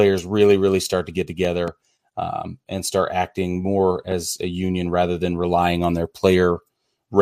players really, really start to get together um, and start acting more as a union rather than relying on their player